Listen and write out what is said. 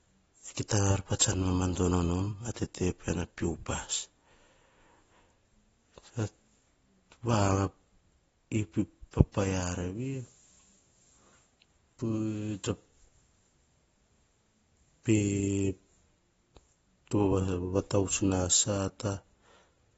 va pe upas. Va hiphip pa paia ar vi to pe vatavuts na sata.